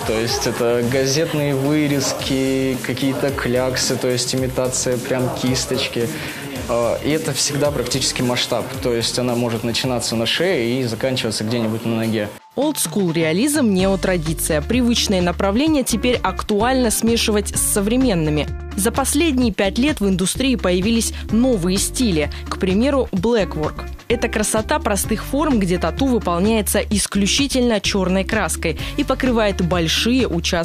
То есть это газетные вырезки, какие-то кляксы, то есть имитация прям кисточки. А, и это всегда практически масштаб, то есть она может начинаться на шее и заканчиваться где-нибудь на ноге. Олдскул реализм – неотрадиция. Привычные направления теперь актуально смешивать с современными – за последние пять лет в индустрии появились новые стили, к примеру, blackwork. Это красота простых форм, где тату выполняется исключительно черной краской и покрывает большие участки